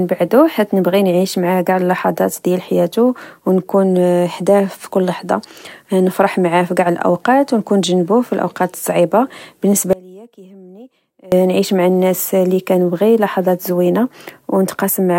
بعدو حيت نبغي نعيش معاه چاع لحظات ديال حياتو، و نكون حداو فكل لحظة، نفرح معاه فالأوقات الزوينة ونكون جنبو فالأوقات الصعيبة. بالنسبة نعيش مع الناس لكنبغي لحظات زوينة ونتقاسم